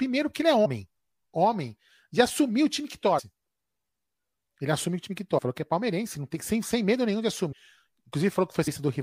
primeiro que ele é homem. Homem de assumir o time que torce. Ele assumiu o time que torce. falou que é palmeirense, não tem sem, sem medo nenhum de assumir. Inclusive falou que foi setorista do